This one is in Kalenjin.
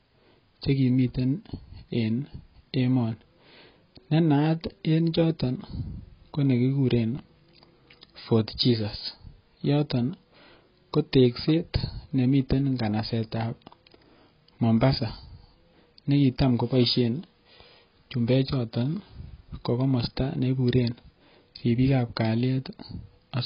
che kimiten en emoni. Ne naat en choton ko nekikuren Fort Jesus. Yoton ko tekset nemiten nganaset ab Mombasa ne kitam koboisien chumbechoton ko komosta ne iburen ripik ab kalyet